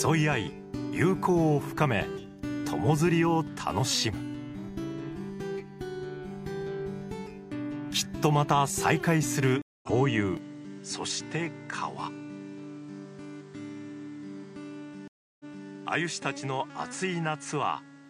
競い合い友好を深め友釣りを楽しむ。とまた再会する潮流そして川あゆしたちの暑い夏は